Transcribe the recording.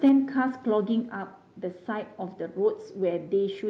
stand cars clogging up the side of the roads where they shouldn't